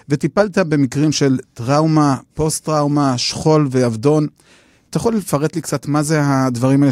וטיפלת במקרים של טראומה, פוסט-טראומה, שכול ואבדון. אתה יכול לפרט לי קצת מה זה הדברים האלה